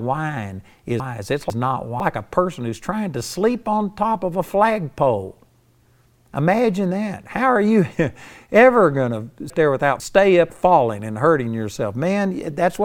wine is not wise, it's like a person who's trying to sleep on top of a flagpole. Imagine that. How are you ever going to stay up there without falling and hurting yourself? Man, that's